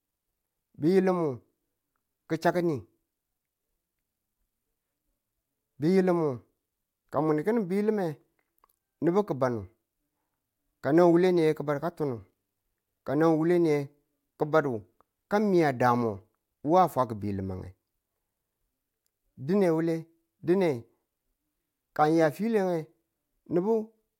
bilim nge ke chak ni biyilim, ka mwan ng ki̱nin biyilime nubu ki ba ng kano wuleni ki̱badu ka tunu kano wuleni kibadu ka miya damo wa faku bwilime dine wule dine ka ng ya file nge, nubu